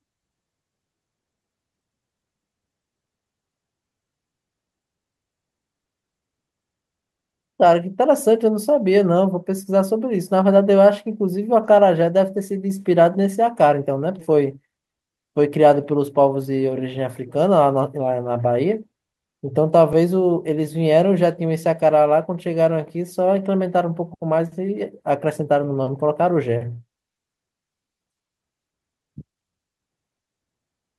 Cara, que interessante, eu não sabia, não. Vou pesquisar sobre isso. Na verdade, eu acho que, inclusive, o acarajé deve ter sido inspirado nesse acara, então, né? Porque foi, foi criado pelos povos de origem africana, lá na, lá na Bahia. Então, talvez o, eles vieram, já tinham esse acará lá, quando chegaram aqui, só incrementaram um pouco mais e acrescentaram no nome, colocaram o gé.